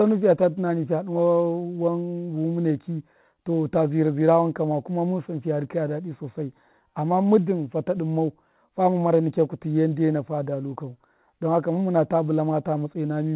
tanu fiya ta tunani ta dṫma buhu muneki to ta zira zira wanka ma kuma mun sin fa dikaya dadṫ sosai amma muddin fata dimmau fama mara nikya. Kuti yandena fada lu kaw dai haka mum muna ta bulama ta makayi nama mi